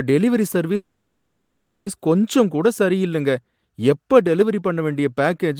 delivery service கொஞ்சங்கூட சரியில்லங்க, எப்ப டெலிவெரி பண்ண வேண்டிய பேக்கேஜ